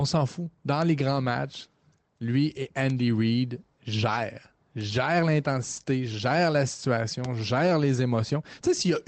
s'en fout. Dans les grands matchs, lui et Andy Reid gèrent. Gèrent l'intensité, gèrent la situation, gèrent les émotions. Tu sais, s'il y a